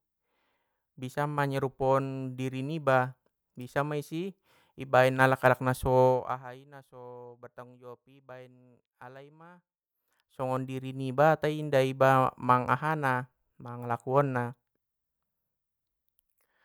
bisa manyerupoon diri niba bisa mei isi ibaen alak alak naso ahai naso bertanggung jawab i baen alaima songon diri niba tai inda iba mang ahana, mang laku onna!